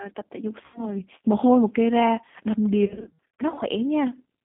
ờ, tập thể dục xong rồi mồ hôi một kê ra đầm đìa luôn mà nó khỏe nha.